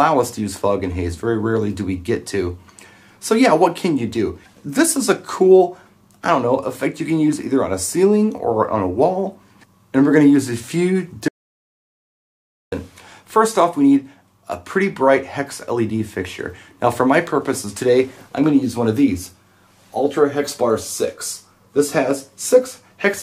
allow us to use fog and haze. Very rarely do we get to. So yeah, what can you do? This is a cool, I don't know, effect you can use either on a ceiling or on a wall. And we're gonna use a few different happen. First off, we need a pretty bright hex LED fixture. Now for my purposes today, I'm gonna use one of these. Ultra Hex Bar 6. This has six hex